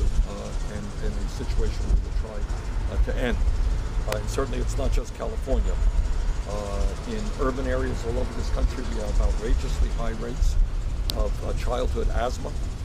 uh, and, and a situation we will try to end. and certainly it's not just California. Uh, in urban areas all over this country, we have outrageously high rates of uh, childhood asthma.